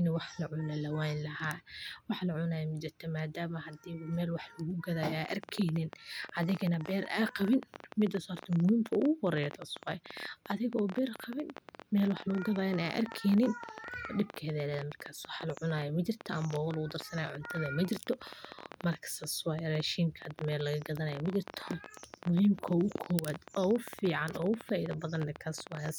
in wax lacuno lawayni laa wax lacunayo majirto madama mel wax lagu gaadayo aad arkeynin adhigaana beer aad qawin midaas horta muhimada ugu horeyo taas waye adhigo beer qawin mel wax lagu gaadayo aad arkeynin dibkedhe ledahay markas wax lacunayo majirto abooga lagu darsanayo cunta majirto marka saas waye marka rashiika mel laga gaadayo majirto muhimka ugu kowaad ugu ficaan ugu faaiida badan kas waye